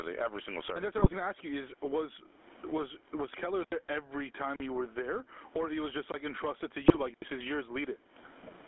literally every single service. And that's what I was going to ask you: is was was was Keller there every time you were there, or it was just like entrusted to you, like this is yours, lead it.